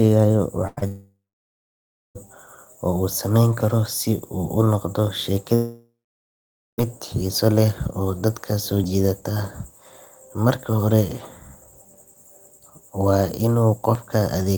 sheegayo, waxaa oo uu sameyn karo si uu u noqdo sheekadisa mid xiiso leh oo dadka soo jiidata. Marka hore, waa inuu qofku